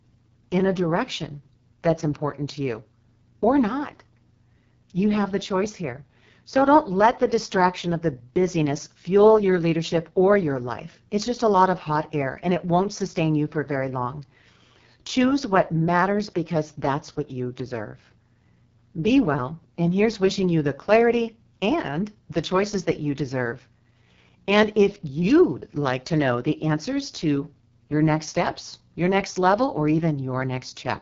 in a direction that's important to you or not. You have the choice here. So don't let the distraction of the busyness fuel your leadership or your life. It's just a lot of hot air and it won't sustain you for very long. Choose what matters because that's what you deserve. Be well, and here's wishing you the clarity and the choices that you deserve. And if you'd like to know the answers to your next steps, your next level, or even your next chapter